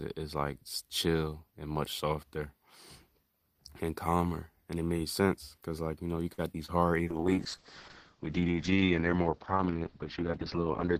Is like chill and much softer and calmer and it made sense because like you know you got these hard 808s with DDG and they're more prominent, but you got this little